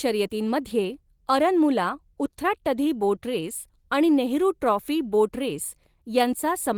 शर्यतींमध्ये Aranmula Uthrattadhi boat race आणि Nehru trophy boat race यांचा